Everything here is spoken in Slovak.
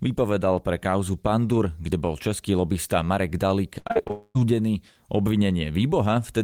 vypovedal pre kauzu Pandur, kde bol český lobista Marek Dalik aj odsúdený. Obvinenie Výboha vtedy